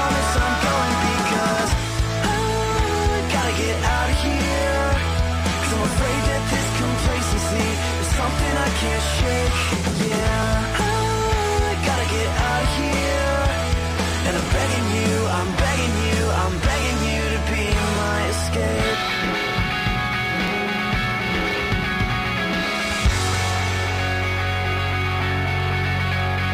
promise I'm going because I gotta get out of here. Cause I'm afraid that this complacency is something I can't shake.